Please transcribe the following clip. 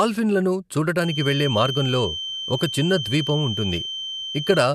డాల్ఫిన్లను చూడటానికి వెళ్లే మార్గంలో ఒక చిన్న ద్వీపం ఉంటుంది, ఇక్కడ